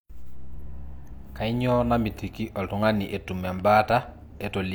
kainyioo namitiki oltung'ani etum embaata